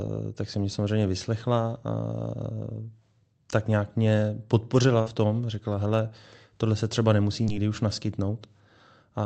tak se mě samozřejmě vyslechla a tak nějak mě podpořila v tom, řekla, hele, tohle se třeba nemusí nikdy už naskytnout. A